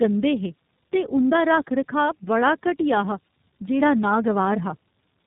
गंदे हे ते उं'दा रक्ख रखाऽ बड़ा घटिया हा, जेह्ड़ा नागवार हा।